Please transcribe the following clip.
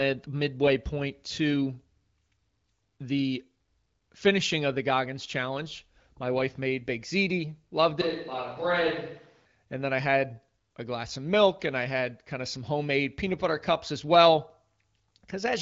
of midway point to the finishing of the Goggins challenge, my wife made baked ziti, loved it, a lot of bread. And then I had a glass of milk and I had kind of some homemade peanut butter cups as well. Because as